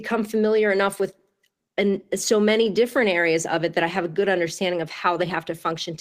become familiar enough with and so many different areas of it that i have a good understanding of how they have to function